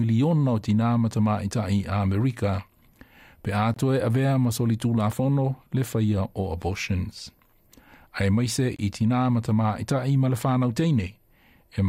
miliona o tina mata mai tai Amerika. Pe atoe a vea ma soli tu la fono le fai o abortions. Ai maise i tina mata mai tai ma le whanau teine, e